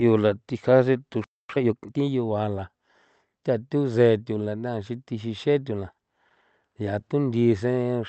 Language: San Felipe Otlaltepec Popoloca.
xraꞌyula thi jase tuxrayo thi yua la ya thusen tho la na xe thigi xe tho la ya tunthi sen